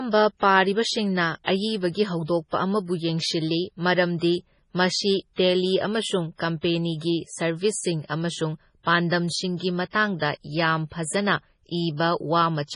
ꯄꯥꯔꯤꯕꯁꯤꯡꯅ ꯑꯏꯕꯒꯤ ꯍꯧꯗꯣꯛꯄ ꯑꯃꯕꯨ ꯌꯦꯡꯁꯤꯜꯂꯤ ꯃꯔꯝꯗꯤ ꯃꯁꯤ ꯇꯦꯜꯂꯤ ꯑꯃꯁꯨꯡ ꯀꯝꯄꯦꯅꯤꯒꯤ ꯁꯔꯚꯤꯁꯁꯤꯡ ꯑꯃꯁꯨꯡ ꯄꯥꯟꯗꯝꯁꯤꯡꯒꯤ ꯃꯇꯥꯡꯗ ꯌꯥꯝ ꯐꯖꯅ ꯏꯕ ꯋꯥ ꯃꯆꯪ